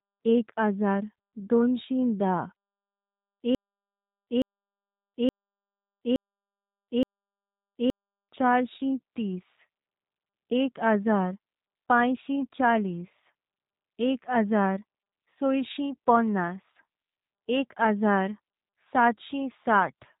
एक हजार दोनशें धा चारशें तिस एक हजार पांचे चाळीस। एक हजार सवें पन्नास, एक हजार सत्तरें सत्तर,